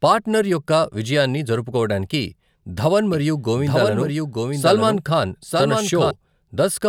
'partner' యొక్క విజయాన్ని జరుపుకోవడానికి ధవన్ మరియు గోవిందాలను సల్మాన్ ఖాన్ తన షో దస్